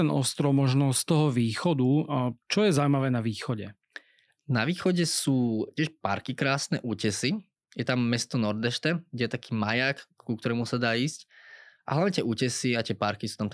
ten ostro možno z toho východu. Čo je zaujímavé na východe? Na východe sú tiež parky krásne, útesy. Je tam mesto Nordešte, kde je taký maják, ku ktorému sa dá ísť. A hlavne tie útesy a tie parky sú tam